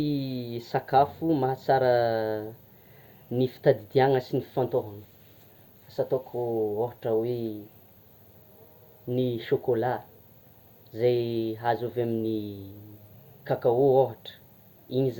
sakafo mahatsara ny fitadidiana sy ny fifantôhana asa ataoko ohatra hoe: ny chocolat zay azo avy amin'ny cacao ohatra; iny